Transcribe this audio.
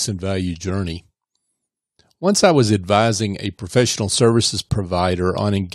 and Value Journey. Once I was advising a professional services provider on